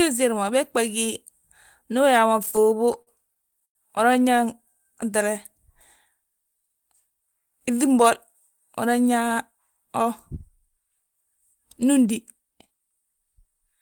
bisiri ma bégbà gí, ndu uyaa mo ŧuubu, unan yaa hentele, yíŧi mbol, unan yaa ho núndi,